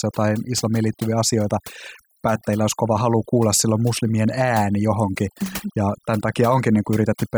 jotain islamiin liittyviä asioita, päättäjillä olisi kova halu kuulla silloin muslimien ääni johonkin. Ja tämän takia onkin niin yritetty